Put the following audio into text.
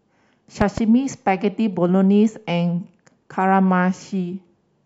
Sashimi Spaghetti Bolognese and Kamameshi